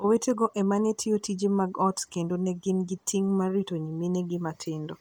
Owetego e ma ne tayo tije mag ot kendo ne gin gi ting' mar rito nyiminegi matindo.